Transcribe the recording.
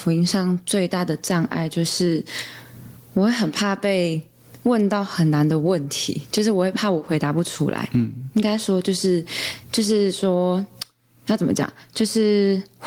福音上最大的障碍就是，我会很怕被问到很难的问题，就是我会怕我回答不出来。嗯，应该说就是就是说。那怎么讲？就是